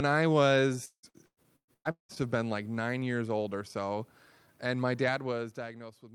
I was, I must have been like nine years old or so, and my dad was diagnosed with